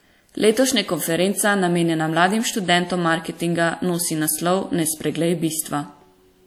Letošnja konferenca, namenjena mladim študentom marketinga, nosi naslov Ne spreglej bistva.